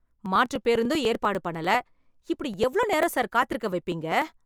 மாற்றுப் பேருந்தும் ஏற்பாடு பண்ணல, இப்படி எவ்ளோ நேரம் சார் காத்திருக்க வைப்பீங்க?